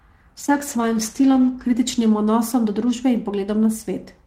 Vsak s svojim stilom, kritičnim odnosom do družbe in pogledom na svet.